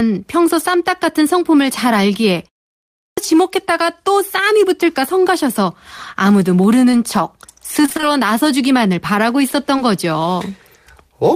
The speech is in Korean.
평소 쌈딱 같은 성품을 잘 알기에 지목했다가 또 쌈이 붙을까 성가셔서 아무도 모르는 척 스스로 나서주기만을 바라고 있었던 거죠.